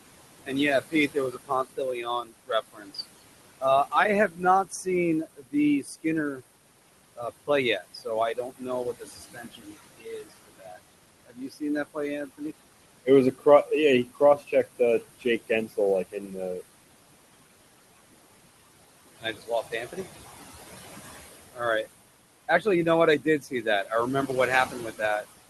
And yeah, Pete, there was a Ponce de Leon reference. Uh, I have not seen the Skinner uh, play yet, so I don't know what the suspension is for that. Have you seen that play, Anthony? It was a cross. Yeah, he cross checked uh, Jake Guentzel like in the. And I just lost Anthony. All right. Actually, you know what? I did see that. I remember what happened with that,